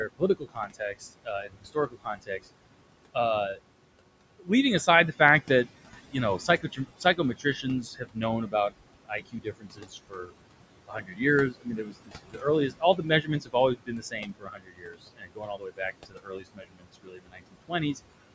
political context, uh, in historical context, uh, leaving aside the fact that you know psychometricians have known about IQ differences for 100 years. I mean, there was this the earliest, all the measurements have always been the same for 100 years and going all the way back to the earliest measurements really in the 1920s.